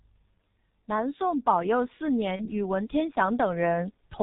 南宋宝佑四年与文天祥等人同